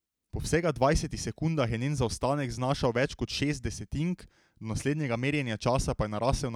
Po vsega dvajsetih sekundah je njen zaostanek znašal več kot šest desetink, do naslednjega merjenja časa pa je narasel